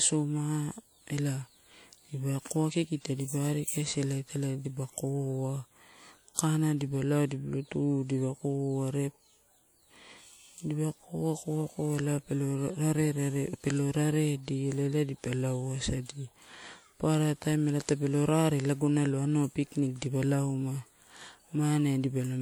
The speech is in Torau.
asoma, ela kowa kiki tadipa arua kaisi ela elipa koa kakanai dipa lauou dipa lotu. Koa are dipa koa, koa, koa ela pelo raerae dia, ela, ela dipa lauwaisadia. Papara taim ela tape lo rae lago anua picnic eipa lauma, mane dipa